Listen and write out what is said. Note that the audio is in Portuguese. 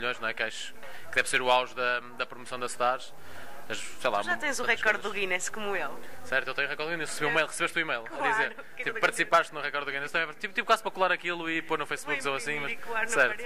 milhões, não é? Que acho que deve ser o auge da, da promoção da Stars. As, sei lá, já tens o recorde do Guinness como eu. Certo, eu tenho o recorde do Guinness. Recebi um mail, recebeste o e-mail claro, a dizer. Tipo, participaste no recorde do Guinness. Então, é tipo, tipo, quase para colar aquilo e pôr no Facebook ou assim. Mas, certo,